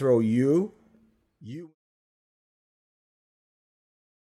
throw you. You win if you throw me. If I get taken yeah. down,